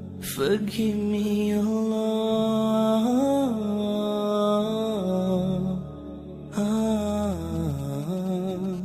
Forgive me, Allah. Ah, ah.